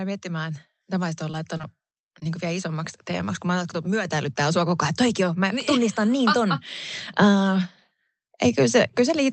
miettimään. Tämä on laittanut niin kuin vielä isommaksi teemaksi, kun mä oon myötäilyttää sua koko ajan. että on, mä niin. tunnistan niin ton. Uh, ei, kyllä se, kyllä se